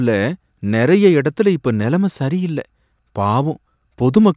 நிறைய இடத்துல இப்ப நிலைமை சரியில்ல. பாவம், பொதுமக்கள்